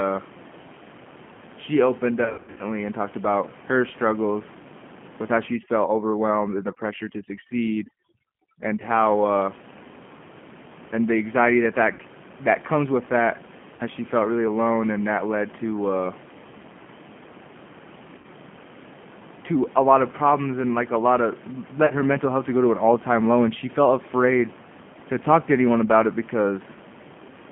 uh, she opened up recently and talked about her struggles with how she's felt overwhelmed and the pressure to succeed and how uh, and the anxiety that that that comes with that how she felt really alone, and that led to uh, to a lot of problems and like a lot of led her mental health to go to an all time low, and she felt afraid to talk to anyone about it because